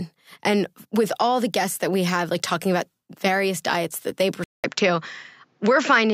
And with all the guests that we have, like talking about various diets that they prescribe to, we're finding